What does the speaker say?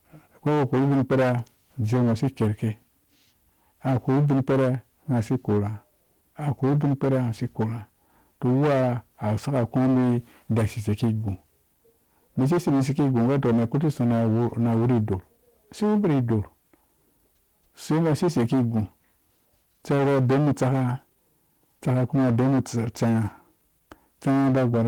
ghween o ngho korhu. bin kpɛrɛ a dzirh bo si kerke a karhu bin kpɛrɛ ngha si. korhungha. uwuwa a saka kungubi da susei ki gu bisi sesei ki zei gu dokabi korho tiki song na wuri idor si wubi idor seibi sesei ki gu tserha abemu tsaka-tsaka kuma bemu tsengha tsenga ba gorgee